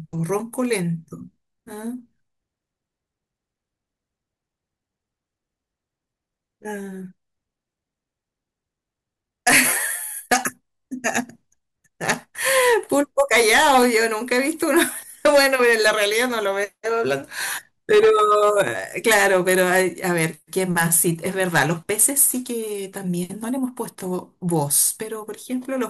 roncolento. Ah, ¿Ah? pulpo callado, yo nunca he visto uno. Bueno, pero en la realidad no lo veo hablando. Pero eh, claro, pero hay- a ver, ¿quién más? Sí, es verdad, los peces sí que también no le hemos puesto voz, pero por ejemplo, los